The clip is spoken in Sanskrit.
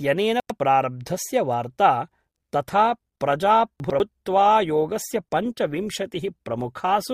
इत्यनेन प्रारब्धस्य वार्त्ता तथा प्रजाप्रभुत्वायोगस्य पञ्चविंशतिः प्रमुखासु